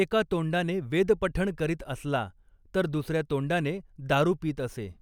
एका तोंडाने वेदपठण करीत असला तर दुसर्या तोंडाने दारू पीत असे.